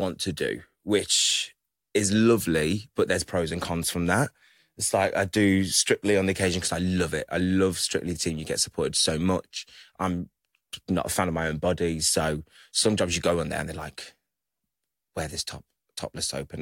want to do, which is lovely, but there's pros and cons from that. It's like I do strictly on the occasion because I love it. I love strictly team. You get supported so much. I'm not a fan of my own body, so sometimes you go on there and they're like, "Wear this top." topless open.